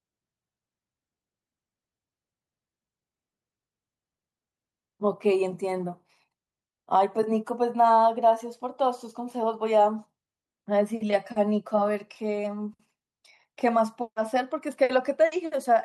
Ok, entiendo. Ay, pues Nico, pues nada, gracias por todos tus consejos. Voy a, a decirle acá a Nico a ver qué, qué más puedo hacer, porque es que lo que te dije, o sea,